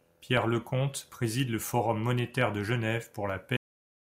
Pierre Leconte préside le Forum monétaire de Genève pour la paix développement.